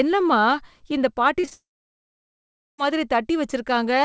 என்னம்மா! இந்த பாட்டி மாதிரி தட்டி வச்சிருக்காங்க?